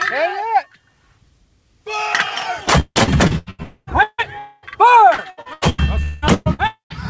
hang it! it! Burn! Hang Burn! That's round. Hang